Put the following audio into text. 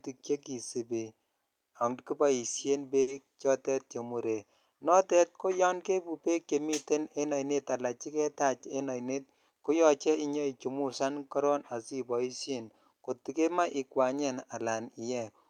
chekisibi yoon kiboishen beek chotet chemuren, notet ko yoon keibu beek chemiten en oinet alaa cheketach en oinet koyoche inyoichumusan korong asiboishen, kot ko kemoe ikwanyen alaan iyee